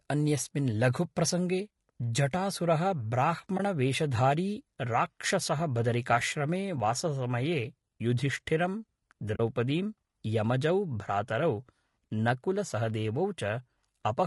अन्यस्मिन् लघुप्रसङ्गे, जटासुरः ब्राह्मणवेषधारी राक्षसः बदरिकाश्रमे वाससमये युधिष्ठिरं, द्रौपदीं, यमजौ भ्रातरौ नकुलसहदेवौ च